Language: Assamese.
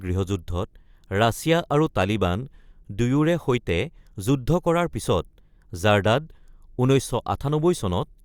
গৃহযুদ্ধত ৰাছিয়া আৰু তালিবান দুয়োৰে সৈতে যুদ্ধ কৰাৰ পিছত জাৰ্দাদ ১৯৯৮ চনত